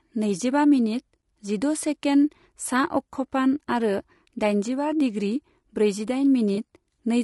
नैजिबा मिनिट जिद' सेकेन्ड सा अक्षफान आरो दाइनजिबा डिग्री ब्रैजिदाइन मिनिट